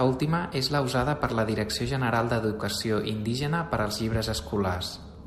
última és la usada per la Direcció general d'Educació Indígena per als llibres escolars.